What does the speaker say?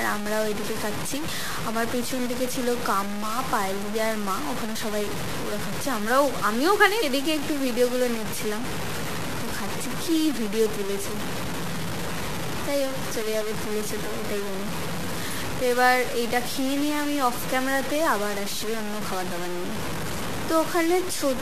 আমরা ওইদিকে খাচ্ছি আমার পিছন দিকে ছিল কাম্মা পায়েল দিদি আর মা ওখানে সবাই ওরা খাচ্ছে আমরাও আমিও ওখানেই এদিকে একটু ভিডিওগুলো নিচ্ছিলাম তো খাচ্ছে কি ভিডিও তুলেছে যাই হোক চলে যাবে তুলেছে তো এটাই অনেক তো এবার এইটা খেয়ে নিয়ে আমি অফ ক্যামেরাতে আবার আসি অন্য খাবার দাবার নিয়ে তো ওখানে